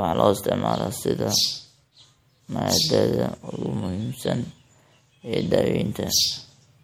waxaa loo isticmaalaa sida maaddada ugu muhiimsan ee daaweynta